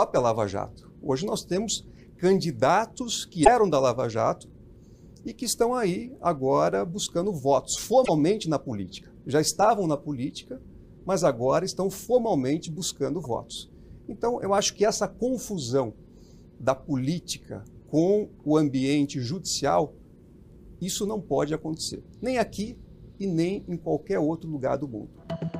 própria Lava Jato. Hoje nós temos candidatos que eram da Lava Jato e que estão aí agora buscando votos formalmente na política. Já estavam na política, mas agora estão formalmente buscando votos. Então, eu acho que essa confusão da política com o ambiente judicial, isso não pode acontecer, nem aqui e nem em qualquer outro lugar do mundo.